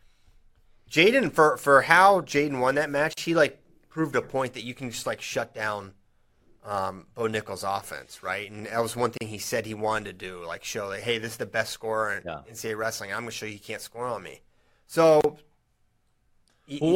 Jaden for for how Jaden won that match, he like proved a point that you can just like shut down um, Bo Nickal's offense, right? And that was one thing he said he wanted to do, like show like, hey, this is the best scorer in yeah. NCAA wrestling. I'm gonna show you he can't score on me. So well,